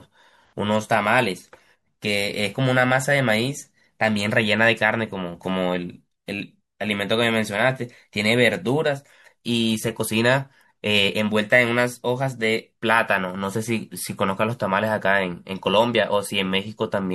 unos tamales, que es como una masa de maíz, también rellena de carne, como, como el, el alimento que me mencionaste, tiene verduras y se cocina eh, envuelta en unas hojas de plátano. No sé si, si conozcan los tamales acá en, en Colombia o si en México